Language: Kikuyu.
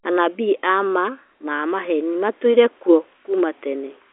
Anabii a ma na a maheni matũire kuo kuma tene